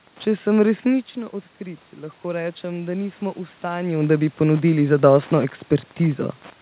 Če sem resnično odkrit, lahko rečem, da nismo v stanju, da bi ponudili zadostno ekspertizo.